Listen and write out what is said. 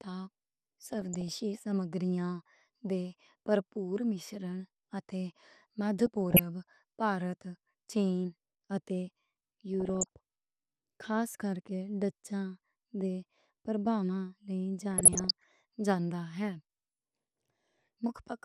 سوَدیسی سمگریاں دے پورے پور مِشرن اتے مدھ پورب، بھارت، چین اتے یوروپ، خاص کرکے ڈچّاں دے پرابھاو لئی جانیا جاندا ہے۔ مکھ